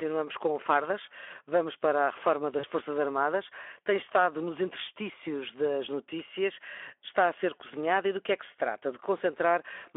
Continuamos com fardas, vamos para a reforma das Forças Armadas. Tem estado nos interstícios das notícias, está a ser cozinhada e do que é que se trata? De concentrar